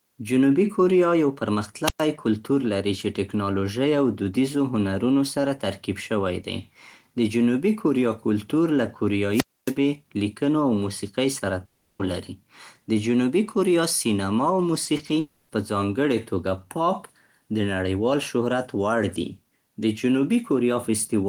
جنوبي کوریا یو پرمختللی کلتور لري چې ټیکنالوژۍ او دودیزو هنرونو سره ترکیب شوی دی. د جنوبي کوریا کلتور له کوریایي ژبې، لیکنو او موسیقۍ سره لري. د جنوبي کوریا سینما او موسیقي، په ځانګړې توګه پاپ، د نړیوال شهرت وړ دي. د جنوبي کوریا